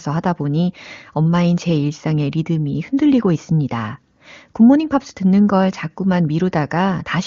하다 보니 엄마인 제 일상의 리듬이 흔들리고 있습니다. 굿모닝 팝스 듣는 걸 자꾸만 미루다가 다시